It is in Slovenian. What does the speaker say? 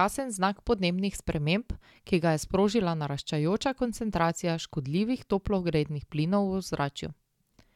jasen znak podnebnih sprememb, ki ga je sprožila naraščajoča koncentracija škodljivih toplogrednih plinov v ozračju.